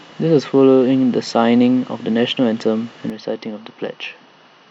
this was followed in the singing of the National Anthem and reciting of the pledge